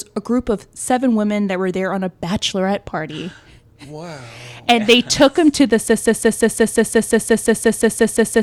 a group of seven women that were there on a bachelorette party. Wow. And they took him to the